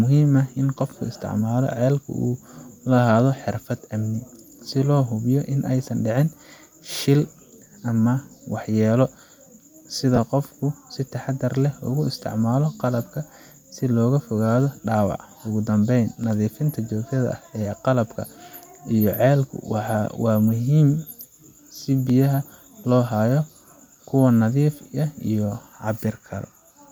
muhiim ah in qofka isticmaala ceelka uu lahaado xirfad amni, si loo hubiyo in aysan dhicin shilal ama waxyeello, sida in qofku si taxaddar leh ugu isticmaalo qalabka si looga fogaado dhaawac. Ugu dambayn, nadiifinta joogtada ah ee qalabka iyo ceelka waa muhiim si biyaha loo hayo kuwo nadiif ah oo la cabi karo.